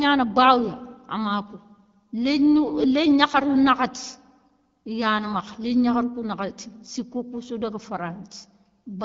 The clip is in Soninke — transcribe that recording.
gna na bawouya, ama ko léngnou, lingnakharou nakhati, iyana makha, lén gnakharou kou nakhati, siko koussou daga franthi,